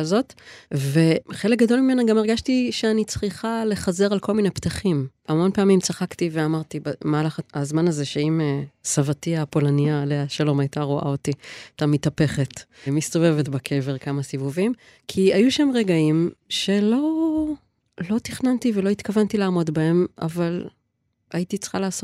הזאת, וחלק גדול ממנה גם הרגשתי שאני צריכה לחזר על כל מיני פתחים. המון פעמים צחקתי ואמרתי במהלך הזמן הזה, שאם uh, סבתי הפולניה, עליה שלום, הייתה רואה אותי, הייתה מתהפכת, ומסתובבת בקבר כמה סיבובים, כי היו שם רגעים שלא לא תכננתי ולא התכוונתי לעמוד בהם, אבל הייתי צריכה לעשות